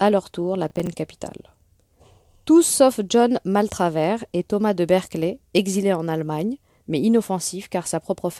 à leur tour la peine capitale. Tous sauf John Maltravers et Thomas de Berkeley, exilés en Allemagne, mais inoffensifs car sa propre